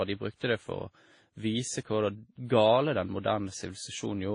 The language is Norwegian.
Og de brukte det for å vise hvorda galt den moderne sivilisasjonen